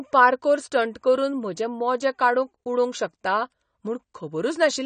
parkour stunt करून म्हजे मोजे काडून उडोवंक शकता म्हूण खबरूच नाशिल्लें